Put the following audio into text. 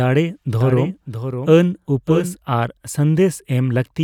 ᱫᱟᱬᱮ, ᱫᱷᱚᱨᱚᱢ ᱟᱱ ᱩᱯᱟᱹᱥ ᱟᱨ ᱥᱟᱸᱫᱮᱥ ᱮᱢ ᱞᱟᱹᱠᱛᱤᱭᱟᱱ